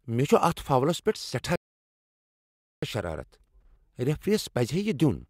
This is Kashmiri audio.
مےٚ چھ اتھ فاولس پیٹھ سیٹھاہ شرارت۔ ریفری یس پزِہا یِہ دِیُن۔